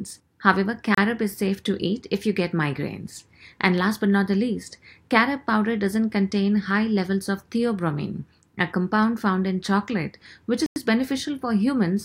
However, carob is safe to eat if you get migraines. And last but not the least, carob powder doesn't contain high levels of theobromine, a compound found in chocolate, which is beneficial for humans